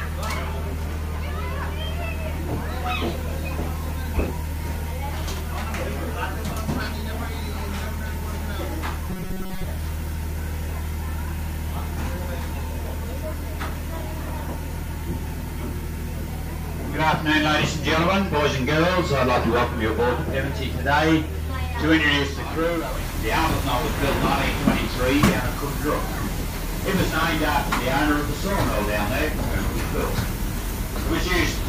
afternoon, ladies and gentlemen, boys and girls. I'd like to welcome you aboard the Pevensey today to introduce the crew. The album was built in 1923 down at Cook drop. It was named after the owner of the sawmill down there when it was built. It was used to